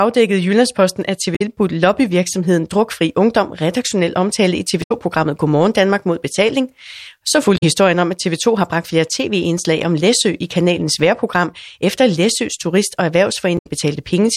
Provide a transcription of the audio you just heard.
afdækkede Jyllandsposten, at tilbudt lobbyvirksomheden Drukfri Ungdom redaktionel omtale i TV2-programmet Godmorgen Danmark mod betaling. Så fulgte historien om, at TV2 har bragt flere tv-indslag om Læsø i kanalens værprogram, efter Læsøs Turist- og Erhvervsforening betalte penge